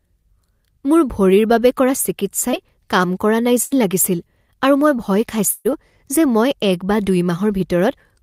মোৰ ভৰিৰ বাবে কৰা চিকিৎসাই কাম কৰা নাই যেন লাগিছিল আৰু মই ভয় খাইছিলো যে মই এক বা দুই মাহৰ ভিতৰত